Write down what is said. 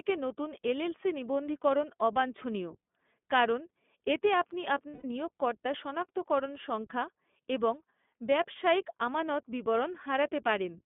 থেকে নতুন এলএলসি নিবন্ধীকরণ অবাঞ্ছনীয়, কারণ এতে আপনি আপনার নিয়োগকর্তা সনাক্তকরণ সংখ্যা এবং ব্যবসায়িক আমানত বিবরণ হারাতে পারেন।